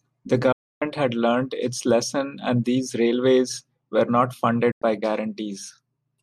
The government had learnt its lesson and these railways were not funded by guarantees.